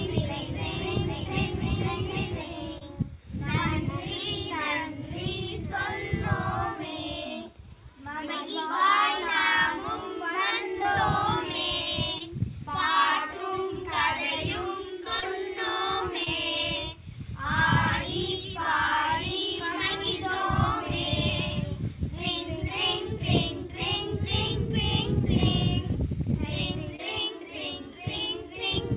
ring ring ring ring ring ring நன்றி நன்றி சொல்லுமே மகிழ்வா